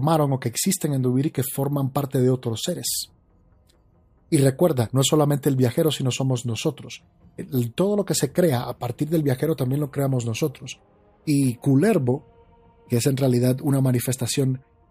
formaron o que existen en Dubiri que forman parte de otros seres. Y recuerda, no es solamente el viajero, sino somos nosotros. todo lo que se crea a partir del viajero también lo creamos nosotros. Y Culerbo, que es en realidad una manifestación